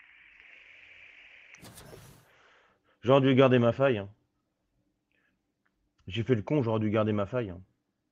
J'aurais dû garder ma faille. Hein. J'ai fait le con, j'aurais dû garder ma faille.